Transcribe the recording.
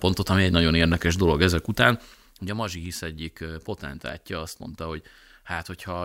ami egy nagyon érdekes dolog ezek után, Ugye a Mazsi hisz egyik potentátja azt mondta, hogy hát, hogyha a